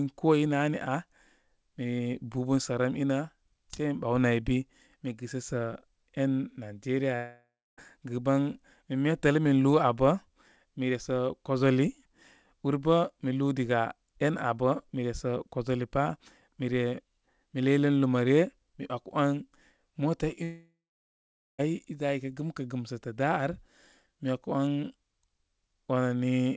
koo inə ani aa. Mi búbun sərəm inə. Se mi ɓaw naybi mi gɨsə sə én nigeria Gɨban min metələ min lúú abə mi resə kojoli. Úr bə mi lúú diga én abə mi resə kojoli rá. Mi re mi ləyən luma rə. Mi wakə ‘wan motay Tipay i za i kə gɨmkə gɨmsə tə dá ar. Mi ‘wakə ‘wan wani nih